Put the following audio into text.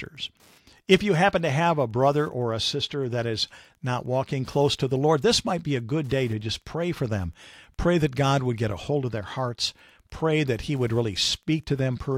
If you happen to have a brother or a sister that is not walking close to the Lord, this might be a good day to just pray for them. Pray that God would get a hold of their hearts. Pray that He would really speak to them